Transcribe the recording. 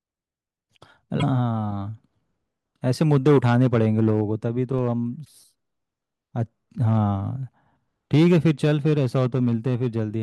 अला- हाँ ऐसे मुद्दे उठाने पड़ेंगे लोगों को तभी तो हम अच्छ- हाँ ठीक है फिर चल फिर ऐसा हो तो मिलते हैं फिर जल्दी